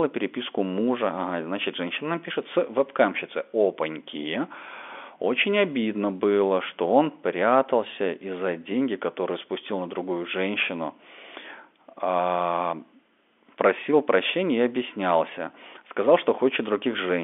переписку мужа, ага, значит, женщина нам пишет с вебкамщицы, опаньки. Очень обидно было, что он прятался из-за деньги, которые спустил на другую женщину. А, просил прощения и объяснялся. Сказал, что хочет других женщин,